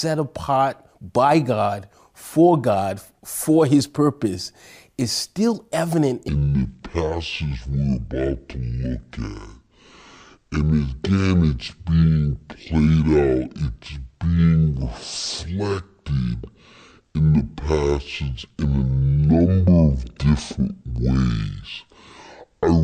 apart by God, for God, for His purpose, is still evident in the passage we're about to look at. And again, it's being played out, it's being reflected in the passage in a number of different ways. I